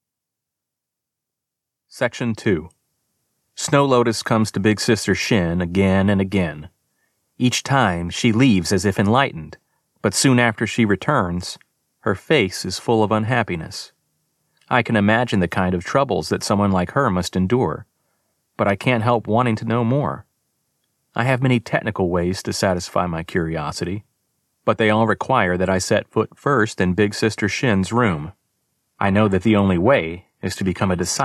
Section 2 Snow Lotus comes to Big Sister Shin again and again. Each time she leaves as if enlightened, but soon after she returns, her face is full of unhappiness. I can imagine the kind of troubles that someone like her must endure, but I can't help wanting to know more. I have many technical ways to satisfy my curiosity, but they all require that I set foot first in Big Sister Shin's room. I know that the only way is to become a